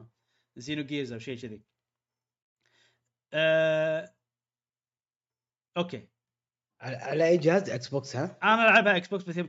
زينو جيرز او شيء كذي آه اوكي على اي جهاز اكس بوكس ها؟ انا العبها اكس بوكس بس هي